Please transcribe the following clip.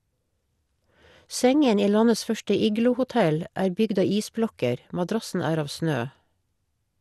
Sengen i landets første igloo-hotell er bygd av isblokker , madrassen er av snø.